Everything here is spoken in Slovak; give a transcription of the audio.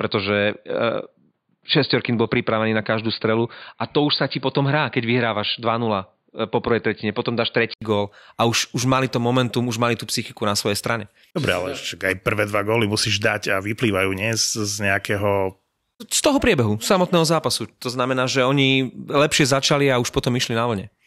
pretože e, šestorkin bol pripravený na každú strelu a to už sa ti potom hrá, keď vyhrávaš 2-0 e, po prvej tretine, potom dáš tretí gól a už, už mali to momentum, už mali tú psychiku na svojej strane. Dobre, ale aj prvé dva góly musíš dať a vyplývajú nie z, z nejakého z toho priebehu, samotného zápasu. To znamená, že oni lepšie začali a už potom išli na vlne.